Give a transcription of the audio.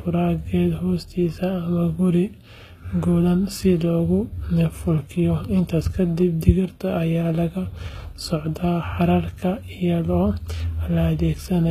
furaa geed hoostiis ama guri godan si loogu falkiyo. Intaas kadib, digirta ayaa laga soocaa hararta iyadoo la adeegsanayo